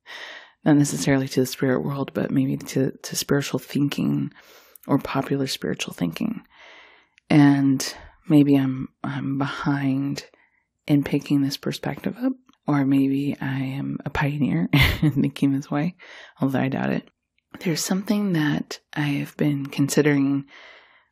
Not necessarily to the spirit world, but maybe to, to spiritual thinking or popular spiritual thinking. And maybe I'm I'm behind in picking this perspective up, or maybe I am a pioneer in thinking this way, although I doubt it. There's something that I have been considering